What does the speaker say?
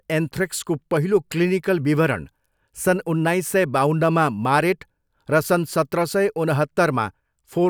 एन्थ्रेक्सको पहिलो क्लिनिकल विवरण सन् उन्नाइस सय बाउन्नमा मारेट र सन् सत्र सय उनहत्तरमा